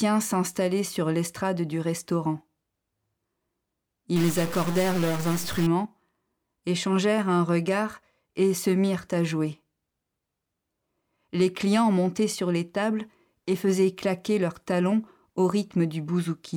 s'installaient sur l'estrade du restaurant. Ils accordèrent leurs instruments, échangèrent un regard et se mirent à jouer. Les clients montaient sur les tables et faisaient claquer leurs talons au rythme du bouzouki.